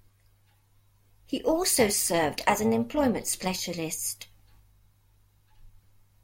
He also served as an employment specialist.